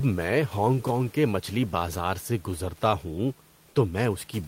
میں Hong Kong کے مچھلی بازار سے گزرتا ہوں تو میں اس کی